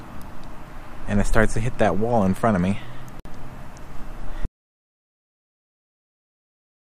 and it starts to hit that wall in front of me,